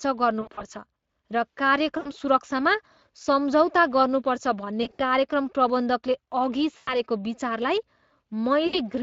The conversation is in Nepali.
गर्नुपर्छ र कार्यक्रम सुरक्षामा सम्झौता गर्नुपर्छ भन्ने कार्यक्रम प्रबन्धकले अघि सारेको विचारलाई मैले